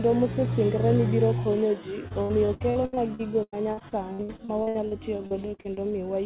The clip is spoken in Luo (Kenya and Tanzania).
mosesingre ni biro konyoji omiyo kelonwa gigo manyasani mawanyalo tiyo godo kendo miyo